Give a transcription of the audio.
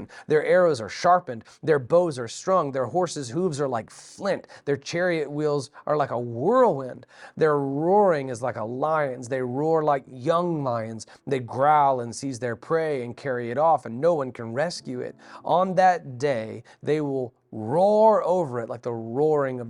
Their arrows are sharpened. Their bows are strung. Their horses' hooves are like flint. Their chariot wheels are like a whirlwind. Their roaring is like a lion's. They roar like young lions. They growl and seize their prey and carry it off, and no one can rescue it. On that day, they will roar over it like the roaring of